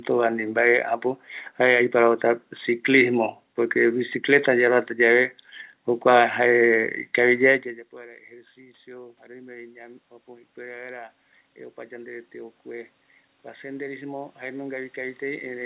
opaete kua guɨroata Bisicleta reta va, jaema ma se ipora seve ayapovaera jaeko aroata vaera Bisi, esa jokua jae maa omee